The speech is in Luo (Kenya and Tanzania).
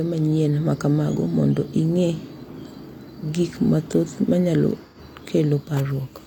manyien ma kamago mondo ing’e gik mathoth ma nyalo kelo parruok.